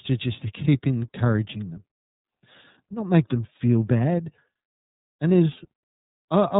to just to keep encouraging them, not make them feel bad. And there's, I, I